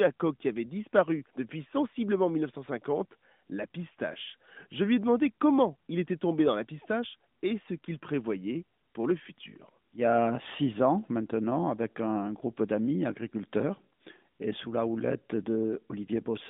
à coque qui avait disparu depuis sensiblement 1950, la pistache. Je lui ai demandé comment il était tombé dans la pistache et ce qu'il prévoyait pour le futur. Il y a six ans maintenant, avec un groupe d'amis agriculteurs, et sous la houlette de Olivier Bossan,